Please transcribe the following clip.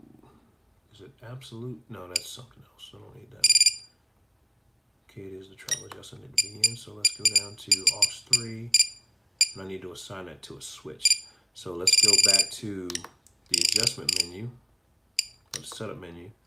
Is it absolute? No, that's something else. I don't need that. Okay, it is the travel adjust I need to be in. So let's go down to aux three, and I need to assign that to a switch. So let's go back to the adjustment menu, or the setup menu,